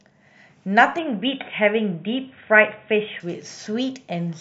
nothing beats having deep fried fish with sweet and